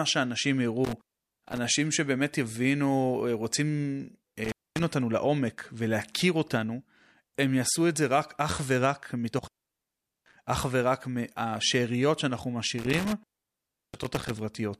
שאנשים יראו, אנשים שבאמת יבינו, אה, רוצים אה, אותנו לעומק ולהכיר אותנו, הם יעשו את זה רק, אך ורק מתוכן אך ורק מהשאריות שאנחנו משאירים החברתיות.